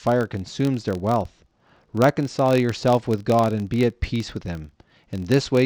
fire consumes their wealth. Reconcile yourself with God and be at peace with him. In this way